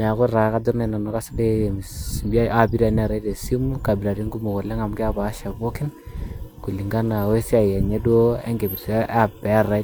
neaku na kajo nanu kesidai aapi tenetae tesimu onkbilritin kumok amu kepaasha pookin kulingana wesiai enye wenkipirta aep naatae